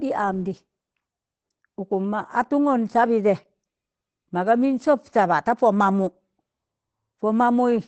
ɗị amdị, ụkụm ma atụngọn sabịje, maga min sob sama ta po mamu, pọ mamui